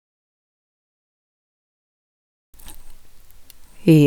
Ja.